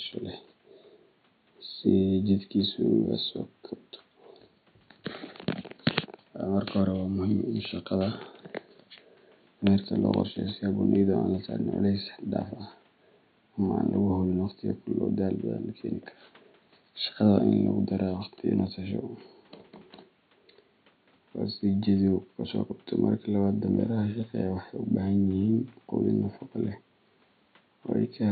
leh si jidhkiisu uga soo kabto. Marka labaad, dameeraha shaqeeya waxay u baahan yihiin quudin nafaqo leh oo ay ka